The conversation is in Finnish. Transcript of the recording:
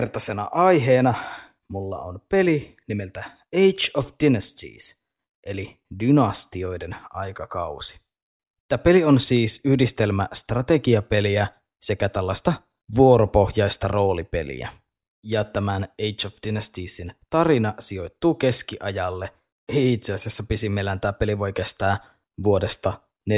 aiheena mulla on peli nimeltä Age of Dynasties, eli dynastioiden aikakausi. Tämä peli on siis yhdistelmä strategiapeliä sekä tällaista vuoropohjaista roolipeliä. Ja tämän Age of Dynastiesin tarina sijoittuu keskiajalle. Itse asiassa pisimmillään tämä peli voi kestää vuodesta